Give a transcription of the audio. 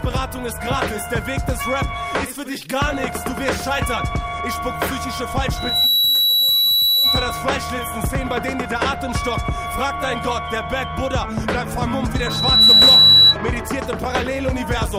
Erstberatung ist gratis, der Weg des Rap ist für dich gar nichts, du wirst scheitern. Ich spuck psychische Fallspitzen, die tiefe Wunden unter das Fleisch schlitzen. Szenen, bei denen dir der Atem stockt. Fragt ein Gott, der Bad Buddha bleibt vermummt wie der schwarze Block meditiert im Paralleluniversum